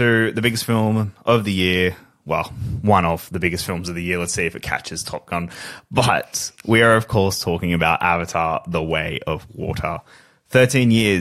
to the biggest film of the year, well, one of the biggest films of the year. Let's see if it catches Top Gun. But we are, of course, talking about Avatar The Way of Water. 13 years